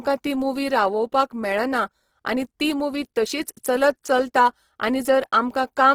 आमकां ती मुवी रावोवपाक मेळना आनी ती मुवी तशीच चलत चलता आनी जर आमकां काम